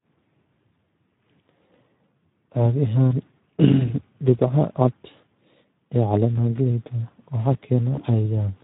Caadi ahaan dhibcaha cad ee caleemaha galleyda waxaa keena cayayaanka.